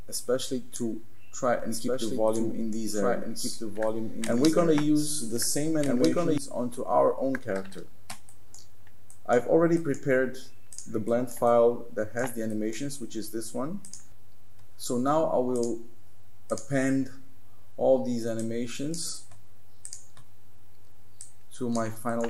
especially to try and keep the volume in these areas. And we're going to use the same animations onto our own character. I've already prepared the blend file that has the animations, which is this one so now I will append all these animations to my final